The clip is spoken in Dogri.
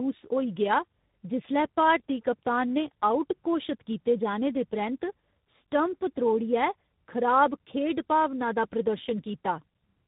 होई गेआ जिसलै भारती कप्तान ने आउट घोशत कीते जाने दे परैंत्त स्टंप त्रोड़ियै खराब खेढ भावना दा प्रदर्शन कीता।